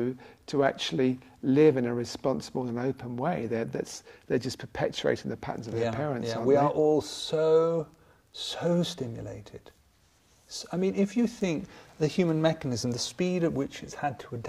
to, to actually live in a responsible and open way. They're, that's, they're just perpetuating the patterns of yeah, their parents. Yeah, we they? are all so so stimulated. So, I mean, if you think the human mechanism, the speed at which it's had to